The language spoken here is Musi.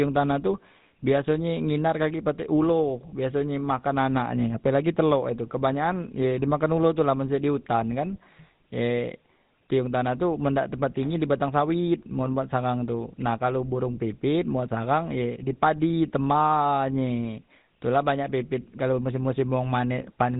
tiyung tanah tu biasonye ngindar kagek patok ulo biasonye makan anak nye apelagi telok ye tu kebanyakan ye di makan ulo tula ye di hutan kan ye tiyung tanah tu men dak tempat tinggi di batang sawit men buat sarang tu nah kalu burong pipit buat sarang ye di padi temah nye tula banyak bibit kalu musim musim wong manen panen